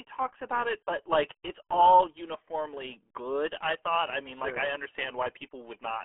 talks about it, but like it's all uniformly good, I thought. I mean, sure. like I understand why people would not